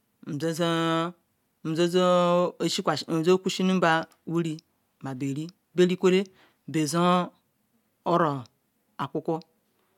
kw. usinu ba wiri beri be ri kwela bezin oro okuku